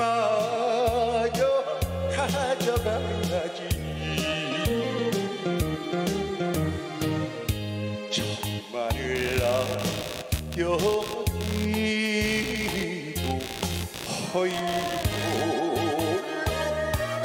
청하여 가져가야지 정말을 남겨지고 허이